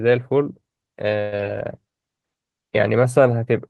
زي الفل آه يعني مثلا هتبقى